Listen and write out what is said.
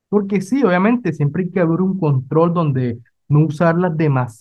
Porque sí, obviamente, siempre hay que haber un control donde no usarlas demasiado,